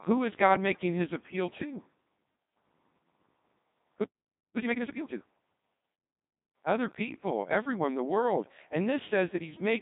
who is God making his appeal to? Who's he making his appeal to? Other people, everyone, the world. And this says that he's making